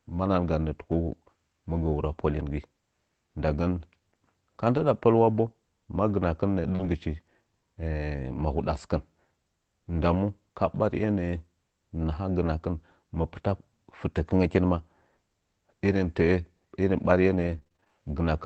ma nahan ganə mɨ gə wura polin gɨ. Ndagən, ka ndɨɗa palwa, bo, ma ginakɨn nə’ə dɨrgɨchi mahuɗa sɨkən. Ndamu ma ɓariye nə’ə naha gɨnakɨn, mɨ pɨta fɨtəkɨngəkin maa, irin tə’ə, irin ɓariye nə’ə gɨnakɨn